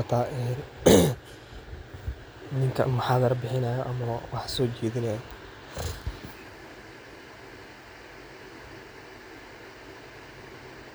ee nin mahadirada bihinayo ama sojedinaya.